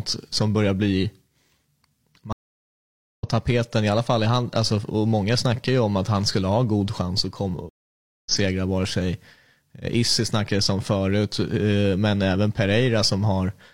som börjar bli man tapeten, i alla fall i han, alltså, och många snackar ju om att han skulle ha god chans att kom, besegra vare sig eh, Issi snackades om förut, eh, men även Pereira som har